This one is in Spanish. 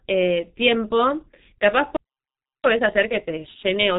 eh, tiempo, capaz podés hacer que te llene